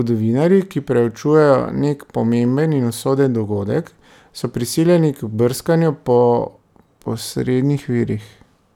Zgodovinarji, ki preučujejo nek pomemben in usoden dogodek, so prisiljeni k brskanju po posrednih virih.